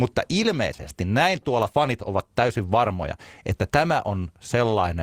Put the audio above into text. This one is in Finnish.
Mutta ilmeisesti näin tuolla fanit ovat täysin varmoja, että tämä on sellainen